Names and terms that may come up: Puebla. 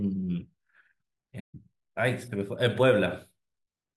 en, en, ay, se me fue, en Puebla.